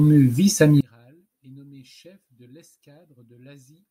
promu vice-amiral et nommé chef de l'escadre de l'Asie